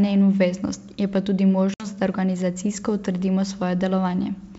in obveznost, je pa tudi možnost, da organizacijsko utrdimo svoje delovanje.